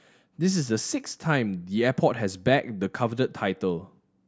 this is the sixth time the airport has bagged the coveted title